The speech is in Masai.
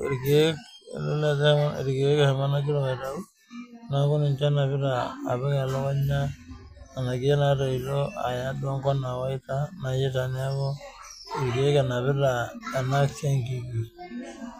irkeek edol Ajo irkeek eshomo ena kitok aitau neeku ninche enapita apik elukunya Nena keek natoito ayaya duo enkop Nayaita neeku irkeek enapita ena siankiki